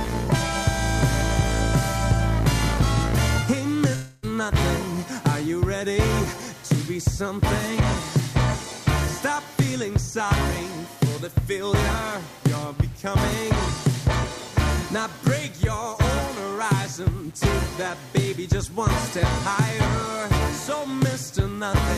Are you ready to be something? Stop feeling sorry for the failure you're becoming. Now break your own horizon. Take that baby just one step higher. So, Mr. Nothing,